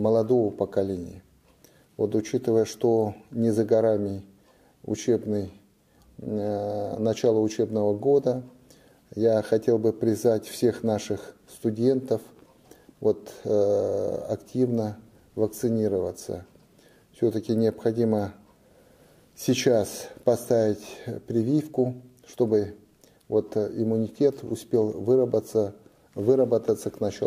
молодого поколения. Вот учитывая, что не за горами учебный, э, начало учебного года – я хотел бы призвать всех наших студентов вот, э, активно вакцинироваться. Все-таки необходимо сейчас поставить прививку, чтобы вот э, иммунитет успел выработаться, выработаться к началу